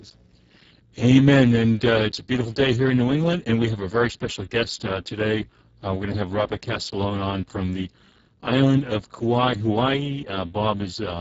Amen. And uh, it's a beautiful day here in New England, and we have a very special guest uh, today. Uh, we're going to have Robert Castiglione on from the island of Kauai, Hawaii. Uh, Bob is, uh,